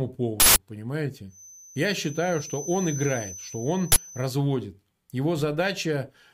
поводу, понимаете? Я считаю, что он играет, что он разводит. Его задача